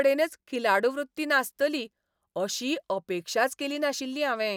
खिलाडू वृत्ती नासतली अशी अपेक्षाच केली नाशिल्ली हावें.